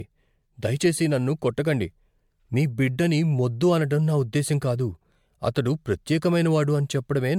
దయచేసి నన్ను కొట్టకండి. మీ బిడ్డని మొద్దు అనడం నా ఉద్దేశ్యం కాదు. అతడు ప్రత్యేకమైనవాడు అని చెప్పడమే